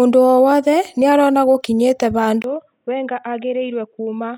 Mũndũ o wothe nĩarona gũkinyĩte handũ Wenger agĩrĩirwe kuuma".